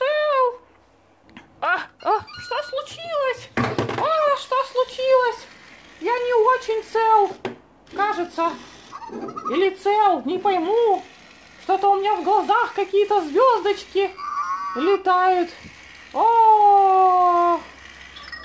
цел. А, а, что случилось? А, что случилось? Я не очень цел, кажется. Или цел, не пойму. Что-то у меня в глазах какие-то звездочки летают. О,